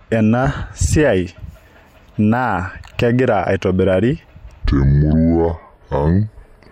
enasiai naa kegira aitobirari temurua ang